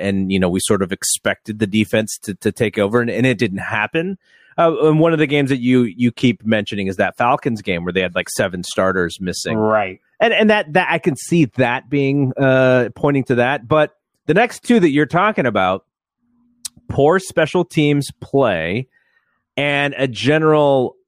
and you know we sort of expected the defense to to take over and, and it didn't happen. Uh, and one of the games that you you keep mentioning is that Falcons game where they had like seven starters missing. Right. And and that that I can see that being uh pointing to that, but the next two that you're talking about poor special teams play and a general